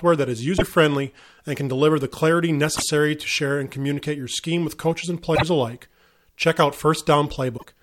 that is user friendly and can deliver the clarity necessary to share and communicate your scheme with coaches and players alike, check out First Down Playbook.